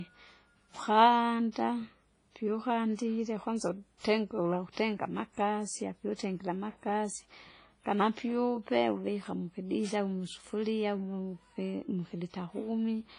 ukaanda, piukandile kwanza u- tengula utenga amakasi akiutengire amakasi. Kanampyupe uvika mukidisa umusufuria umufe mukilita kumi,